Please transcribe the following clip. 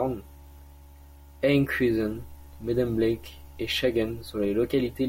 Enkhuizen, Medemblik et Schagen sont les localités